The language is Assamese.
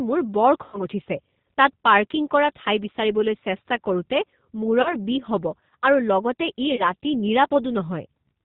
মোৰ বৰ উঠিছে। তাত পাৰ্কিং কৰা ঠাই বিচাৰিবলৈ চেষ্টা কৰোঁতে মূৰৰ বিষ হ'ব আৰু লগতে ই ৰাতি নিৰাপদো নহয়।